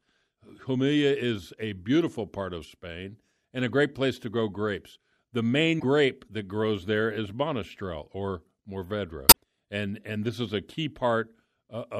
Jumilla is a beautiful part of Spain and a great place to grow grapes. The main grape that grows there is Monastrell or Mourvèdre, and and this is a key part uh,